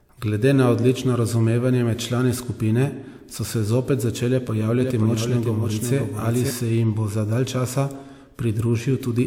Glede na odlično razumevanje med člani skupine so se zopet začele pojavljati močne govorice, ali se jim bo za dalj časa pridružil tudi